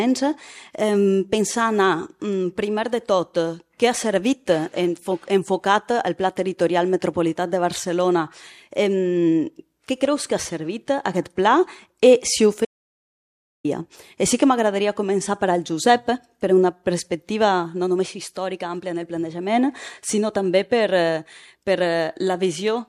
pensant a, mm, primer de tot, què ha servit enfocat al Pla Territorial Metropolità de Barcelona, què creus que ha servit aquest pla i eh, si ho féssiu faria? I eh, sí que m'agradaria començar per al Josep, eh, per una perspectiva no només històrica àmplia en el planejament, sinó també per, per la visió